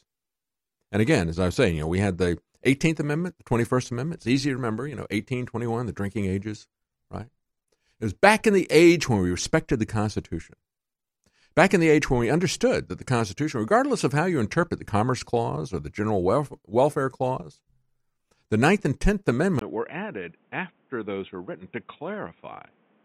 And again, as I was saying, you know, we had the 18th Amendment, the 21st Amendment. It's easy to remember, you know, 1821, the drinking ages, right? It was back in the age when we respected the Constitution. Back in the age when we understood that the Constitution, regardless of how you interpret the Commerce Clause or the General Welfare Clause, the Ninth and Tenth Amendment were added after those were written to clarify